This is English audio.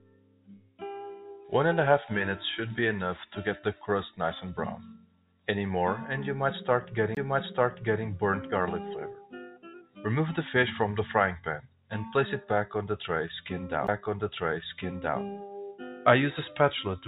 One and a half minutes should be enough to get the crust nice and brown. Any more and you might start getting burnt garlic flavor. Remove the fish from the frying pan and place it back on the tray skin down. I use a spatula to